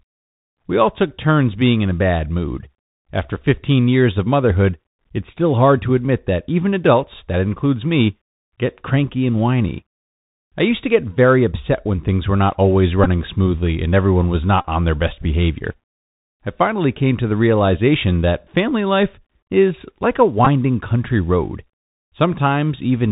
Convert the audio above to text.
We all took turns being in a bad mood. After 15 years of motherhood, it's still hard to admit that even adults, that includes me, get cranky and whiny. I used to get very upset when things were not always running smoothly and everyone was not on their best behavior. I finally came to the realization that family life is like a winding country road, sometimes evened